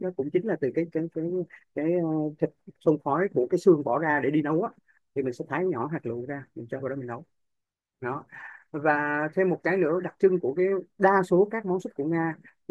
đó cũng chính là từ cái cái cái cái ờ, thịt xông khói của cái xương bỏ ra để đi nấu á thì mình sẽ thái nhỏ hạt lựu ra mình cho vào đó mình nấu đó và thêm một cái nữa đặc trưng của cái đa số các món súp của Nga thì